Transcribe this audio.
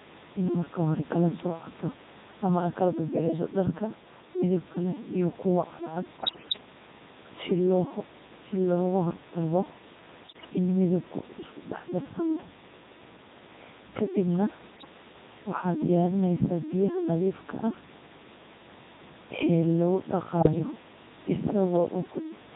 inuu marka hore kala sooco dharka midabka leh iyo kuwa cadcad si looga hortago in midabku isku dhex darsamo, ka dibna uu diyaariyo biyaha nadiifka ah ee lagu dhaqayo